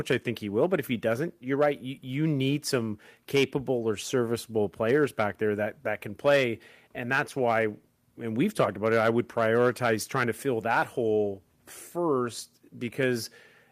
which I think he will, but if he doesn't, you're right. You, you need some capable or serviceable players back there that that can play, and that's why. And we've talked about it. I would prioritize trying to fill that hole first because